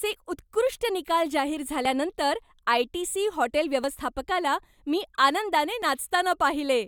उत्कृष्ट निकाल जाहीर झाल्यानंतर आयटीसी हॉटेल व्यवस्थापकाला मी आनंदाने नाचताना पाहिले.